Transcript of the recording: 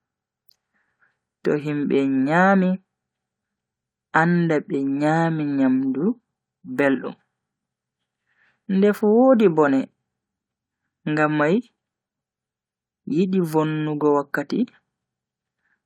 to himbe nyami anda be nyami nyamdu beldum. ndefu wodi bone ngam mai yidi vonnugo wakkati